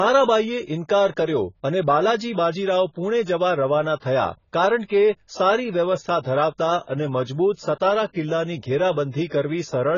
તારાબાઈએ ઈન્કાર કર્યો અને બાલાજી બાજી રાવ પુણે જવા રવાના થયા કારણ કે સારી વ્યવસ્થા ધરાવતા અને મજબૂત સતારા કિલ્લાની ઘેરાબંધી કરવી સરળ